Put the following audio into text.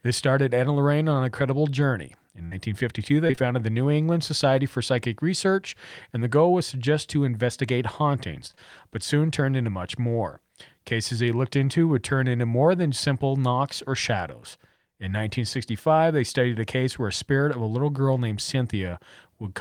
This started Anna Lorraine on a credible journey. In 1952, they founded the New England Society for Psychic Research, and the goal was just to investigate hauntings, but soon turned into much more. Cases they looked into would turn into more than simple knocks or shadows. In 1965, they studied a case where a spirit of a little girl named Cynthia would